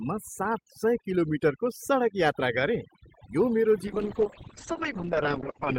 सात सय किलोमिटरको सडक यात्रा गरेँ, यो मेरो जीवनको सबैभन्दा राम्रो